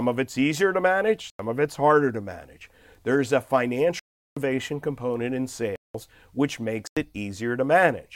of it's easier to manage, some of it's harder to manage. There's a financial motivation component in sales which makes it easier to manage.